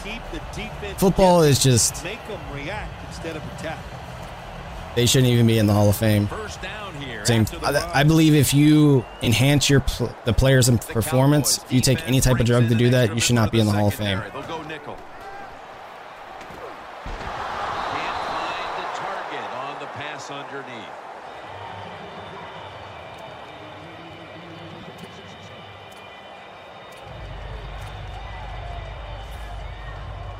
Football is just... They shouldn't even be in the Hall of Fame same. I, believe if you enhance your pl the player's performance, if you take any type of drug to do that, you should not be in the Hall of Fame.